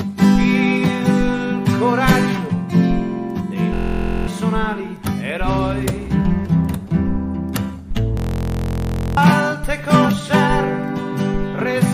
il coraggio dei personali eroi